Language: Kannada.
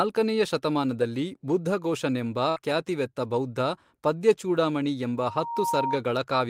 ನಾಲ್ಕನೆಯ ಶತಮಾನದಲ್ಲಿ, ಬುದ್ಧಘೋಷನೆಂಬ ಖ್ಯಾತಿವೆತ್ತ ಬೌದ್ಧ ಪದ್ಯ ಚೂಡಾಮಣಿ ಎಂಬ ಹತ್ತು ಸರ್ಗಗಳ ಕಾವ್ಯ